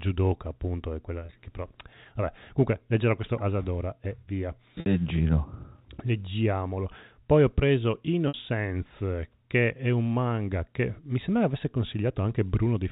judoka appunto è quella che però... Vabbè, comunque leggerò questo Asadora e via. Leggilo. Leggiamolo. Poi ho preso Innocence, che è un manga che mi sembra avesse consigliato anche Bruno di